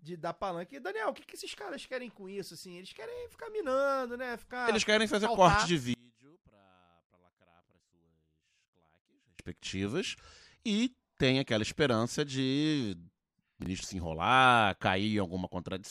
De dar palanque. E, Daniel, o que, que esses caras querem com isso, assim? Eles querem ficar minando, né? Ficar. Eles querem fazer corte de vídeo pra, pra lacrar para suas claques respectivas. E tem aquela esperança de o ministro se enrolar, cair em alguma contradição